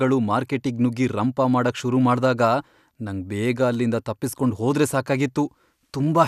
ಮಾರ್ಕೆಟ್ಟಿಗ್ ನುಗ್ಗಿ ರಂಪ ಮಾಡಕ್ ಶುರು ಮಾಡ್ದಾಗ ನಂಗ್ ಬೇಗ ಅಲ್ಲಿಂದ ತಪ್ಪಿಸ್ಕೊಂಡ್ ಹೋದ್ರೆ ಸಾಕಾಗಿತ್ತು, ತುಂಬಾ